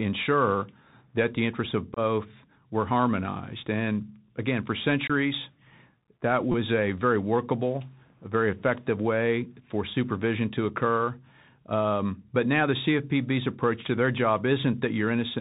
ensure that the interests of both were harmonized. And again, for centuries, that was a very workable, a very effective way for supervision to occur. Um, but now the CFPB's approach to their job isn't that you're innocent